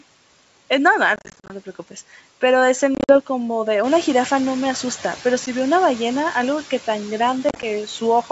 Eh, No, no, antes no te preocupes. Pero es el miedo como de una jirafa no me asusta, pero si veo una ballena, algo que tan grande que su ojo